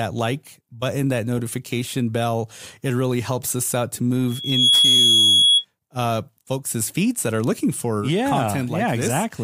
that like button, that notification bell. It really helps us out to move into uh, folks' feeds that are looking for yeah, content like yeah, this. Exactly.